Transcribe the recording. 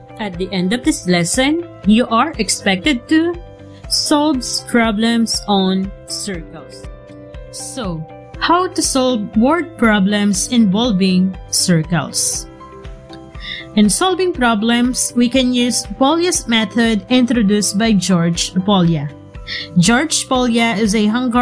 At the end of this lesson, you are expected to solve problems on circles. So, how to solve word problems involving circles. In solving problems, we can use Polya's method introduced by George Polya. George Polya is a